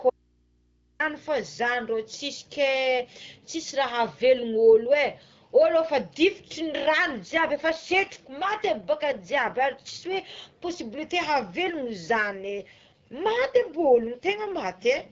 koa fo zany ro tsisy ke tsisy raha havelogno olo é olo efa difotrin'ny rano jiaby efa sempotra maty boka jiaby é tsy oe possibilite ahavelogna zagny é maty ampologny tegna maty é.